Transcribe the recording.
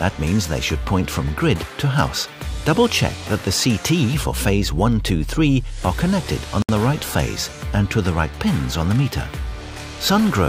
That means they should point from grid to house. Double check that the CT for phase 1, 2, 3 are connected on the right phase and to the right pins on the meter. Sungrow